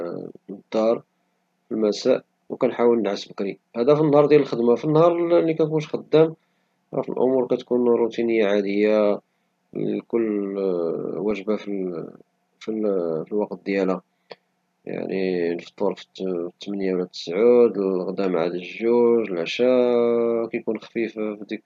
للدار في المساء او كنحاول نعس بكري هدا فالنهار ديال الخدمة، فالنهار اللي مكنكونش خدام راه في الامور كتكون روتينية عادية كل وجبة في الوقت ديالها يعني الفطور في الثامنة والتسعود الغدا مع الجوج العشا كيكون خفيف فديك